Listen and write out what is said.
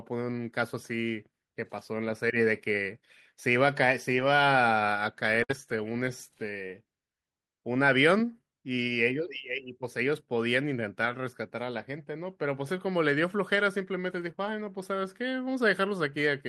a poner un caso así que pasó en la serie de que se iba a caer, se iba a caer este un este un avión y ellos y, y, pues ellos podían intentar rescatar a la gente, ¿no? Pero pues él como le dio flojera simplemente dijo, "Ay, no, pues ¿sabes qué? Vamos a dejarlos aquí a